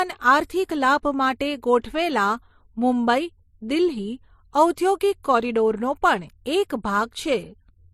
આર્થિક લાભ માટે ગોઠવેલા મુંબઈ દિલ્હી ઔદ્યોગિક કોરિડોરનો પણ એક ભાગ છે.